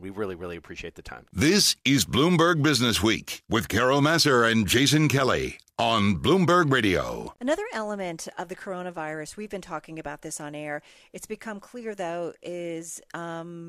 We really, really appreciate the time. This is Bloomberg Business Week with Carol Massar and Jason Kelly on Bloomberg Radio. Another element of the coronavirus, we've been talking about this on air. It's become clear, though, is um,